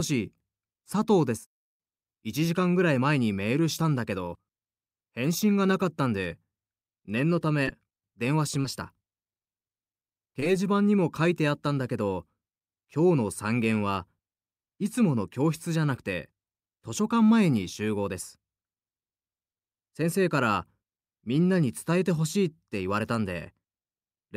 し、佐藤です。1時間ぐらい前にメールしたんだけど、返信がなかったんで、念のため電話しました。掲示板にも書いてあったんだけど、今日の3限はいつもの教室じゃなくて図書館前に集合です。先生からみんなに伝えてほしいって言われたんで、